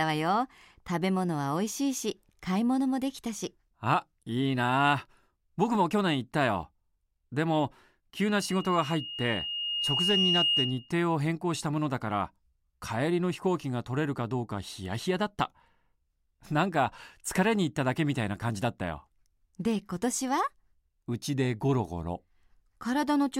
わよ。食べ物は美味しいし、買い物もできたし。あ、いいな僕も去年行ったよ。でも、急な仕事が入って、直前になって日程を変更したものだから、帰りの飛行機が取れるかどうかヒヤヒヤだった。なんか、疲れに行っただけみたいな感じだったよ。で、今年はうちでゴロゴロ。体の調